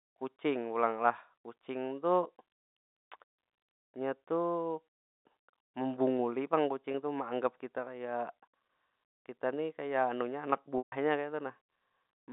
kucing pulang lah, kucing tu inya tu membunguli pang kucing tu. Meanggap kita kaya, kita ni kaya nya anak buahnya kaytu nah.